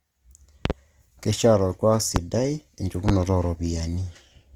Keshia te orkwak sidai enchukunoto oropiyiani